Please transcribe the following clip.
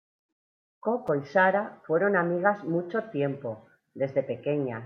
Coco y Sara fueron amigas mucho tiempo, desde pequeñas.